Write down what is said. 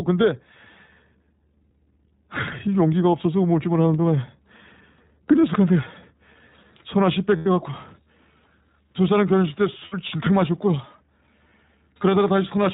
근데 용기가 없어서 우물쭈물하는 동안 그 녀석한테 손아씨 뺏겨갖고 두 사람 결혼식 때 술을 진탕 마셨고요 그러다가 다시 손아